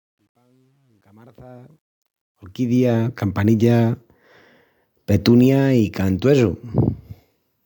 tulipán, gamarça, orquidia, campanilla, petunia i cantuesu.